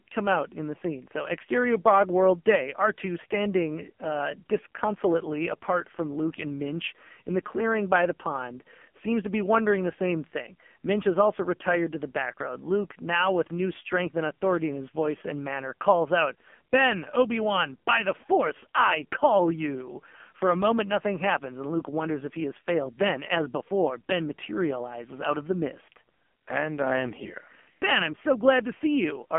come out in the scene. So, exterior Bog World Day, R2 standing uh, disconsolately apart from Luke and Minch in the clearing by the pond, seems to be wondering the same thing. Minch has also retired to the background. Luke, now with new strength and authority in his voice and manner, calls out, Ben, Obi Wan, by the Force, I call you. For a moment, nothing happens, and Luke wonders if he has failed. Then, as before, Ben materializes out of the mist. And I am here. Ben, I'm so glad to see you. Are